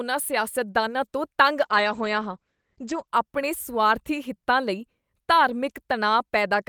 ਉਨ੍ਹਾਂ ਸਿਆਸਤਦਾਨਾਂ ਤੋਂ ਤੰਗ ਆਇਆ ਹੋਇਆ ਹਾਂ ਜੋ ਆਪਣੇ ਸੁਆਰਥੀ ਹਿੱਤਾਂ ਲਈ ਧਾਰਮਿਕ ਤਣਾਅ ਪੈਦਾ